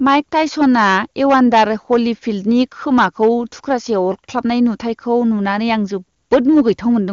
Mic टाइसना एवान्दार हलीफील्डनि खोमाखौ थुख्रासे अरख्लाबनाय नुथायखौ नुनानै आं जोबोद मुगैथाव मोनदोंमोन!